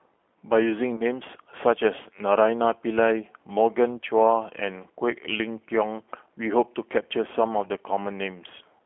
by using names such as Naraina Pillai Morgan Chua and Quek Ling Kiong we hope to capture some of the common names